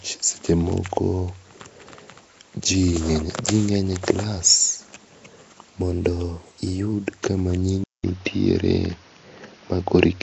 seche moko ji ng'eny e klas mondo iyud kama nyingi nitiere ma